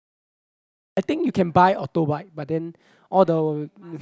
look I think you can buy auto bike but then all the